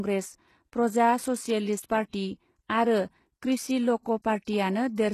Congress, Praja Socialist Party आरो कृषि ल'क पार्टीआनो